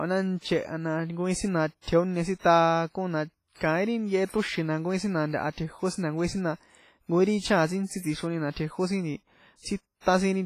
ntanche na nkojin sin tjejonie sin taco na kaín ri nkehe tóxin na nkojin sin na ntaha tjejó sin na nkojin sin na nkojin ri chajan ntsíntsí na tjejó sin tsítan sin ri